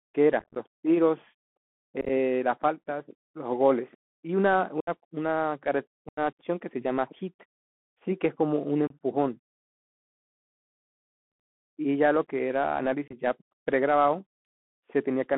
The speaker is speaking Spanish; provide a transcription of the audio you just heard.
que eran los tiros, eh, las faltas, los goles. Y una, una, una, cara- una acción que se llama hit, sí, que es como un empujón. Y ya lo que era análisis ya pregrabado, se tenía que